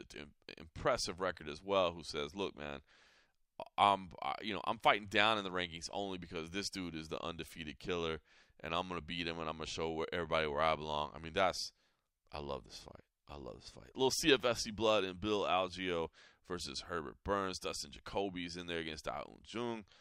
the impressive record as well, who says, "Look, man, I'm you know I'm fighting down in the rankings only because this dude is the undefeated killer, and I'm gonna beat him, and I'm gonna show everybody where I belong." I mean, that's I love this fight. I love this fight. Little CFFC blood and Bill Algeo versus Herbert Burns. Dustin Jacoby's in there against Daun Jung.